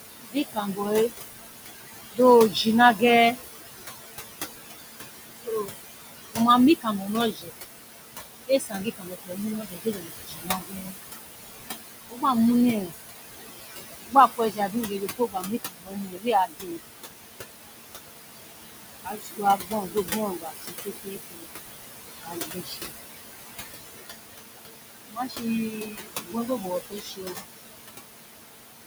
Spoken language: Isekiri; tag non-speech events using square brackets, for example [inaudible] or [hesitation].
[noise] biri ikan ranbo we, di o jina gere, mo ma mu ikanranbo ni oje [noise] ee san gin ikanranbo ti uwo mu ni oje di o jolo jina gere, wo gba mu ni ren, wo gba ko eja bi urun dede kuro gba mu ikanranbo mu ni [hesitation] [noise] wo wa dusi do gbo ron, gba se kekere ke wo ka gbe si, [noise] o ma si egun obobo wo fe se, o